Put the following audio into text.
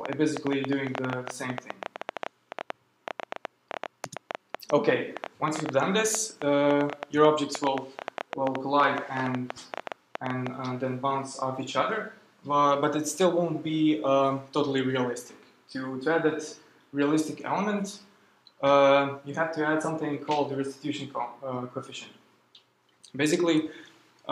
It basically doing the, the same thing. Okay, once you've done this, your objects will will collide and and, and uh, then bounce off each other, uh, but it still won't be um, totally realistic. To, to add that realistic element, uh, you have to add something called the restitution co uh, coefficient. Basically,